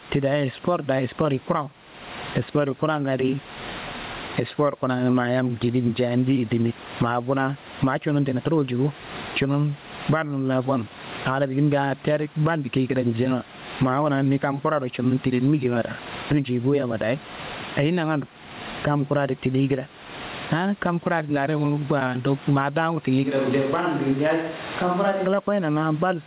ti daayi espor daayi esporiyi kurangu, esporiyi kuranga di, espor kuna ma yam jedin wuljea ndeye di dimi, ma kuna ma cunum tineturo walji bo, cunum balnum laa gonum aa laa bikeniminga, ti adi bal bikeyi kida wuljeinuwa ma kuna ni kam kura do, cunumu tinenimi geyiwa dunjei bo yamma dayi, ayi nangando, kam kura di tineyi kida, ahaan, kam kura di laren ndu ma daangu tineyi kida wuljeia. Balnum bikenimiwa ngaayo, kam kura di ngla koyinana, bal